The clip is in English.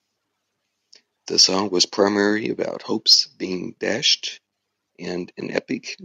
The song was primarily about "hopes being dashed" and "an epic